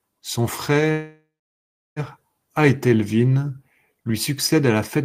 Son frère Æthelwine lui succède à la tête